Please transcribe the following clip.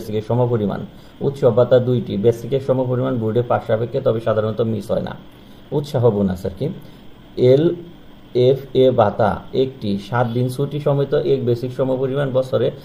বেসিকের সমপরিমাণ উৎসব ভাতা দুইটি বেসিকের সমপরিমাণ বোর্ডে পাশ সাপেক্ষে তবে সাধারণত মিস হয় না উৎসাহ বোনাস আর কি এল এফ এ ভাতা একটি সাত দিন ছুটি সমেত এক বেসিক সমপরিমাণ বছরে